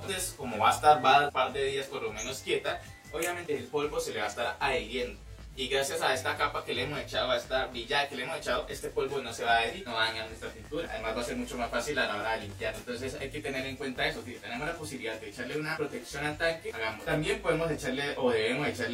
Entonces, como va a estar va a un par de días por lo menos quieta, obviamente el polvo se le va a estar adhiriendo. Y gracias a esta capa que le hemos echado, a esta brillada que le hemos echado, este polvo no se va a herir no daña nuestra pintura. Además va a ser mucho más fácil a la hora de limpiar. Entonces hay que tener en cuenta eso. Si tenemos la posibilidad de echarle una protección al tanque, hagamos. También podemos echarle o debemos echarle